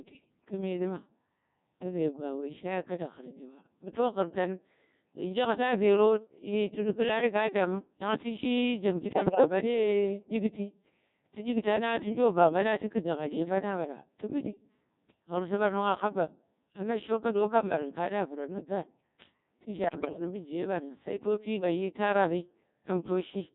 kume nu̱ma mbu to hurtan ncheta vero tun ƙulari ka damu? yan tu̱ ci jemkiɗek ga mban ya ikti, tu̱ ikti a tu̱ nchoba mbana tu̱ ƙudi ghaike mbana ɓara tu̱ muti. Ghurti ɓarana waha bam tona shoka do ɓaran ka ɗavaran nu̱ gar tu̱ gha varan nu̱ mbu ghe ɓaram sai to pi bai ta rari kum to shi